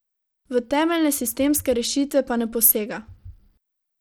V temeljne sistemske rešitve pa ne posega.